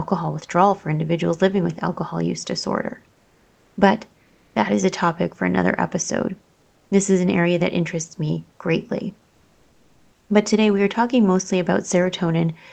alcohol withdrawal for individuals living with alcohol use disorder. But that is a topic for another episode. This is an area that interests me greatly. But today we are talking mostly about serotonin